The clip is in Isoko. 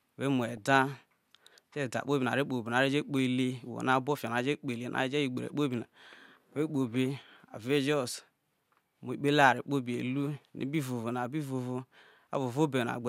are maho eda, ate da kpobi no are kpo obo no a re je kpo ite, oria no abo fiho no are jo kpe ile je wo igbere kpobi a vejust kpo obe ave muo ikpele oware kpobi ehi eni a bi vovo na abi vovo a vovo beno aabe